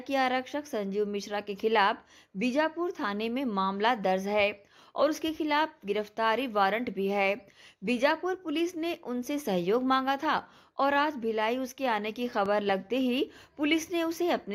कि आरक्षक संजीव मिश्रा के खिलाफ बीजापुर थाने में मामला दर्ज है और उसके खिलाफ गिरफ्तारी वारंट भी है बीजापुर पुलिस ने उनसे सहयोग मांगा था और आज भिलाई उसके आने की खबर लगते ही पुलिस ने उसे अपने